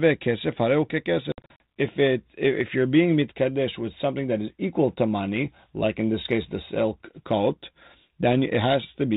Kesef Hareu Kesef. If it if you're being mitkadesh with something that is equal to money, like in this case the silk coat, then it has to be